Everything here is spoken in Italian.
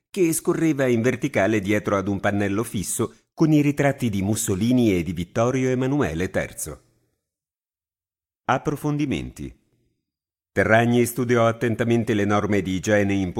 che scorreva in verticale dietro ad un pannello fisso con i ritratti di Mussolini e di Vittorio Emanuele III. Approfondimenti Terragni studiò attentamente le norme di igiene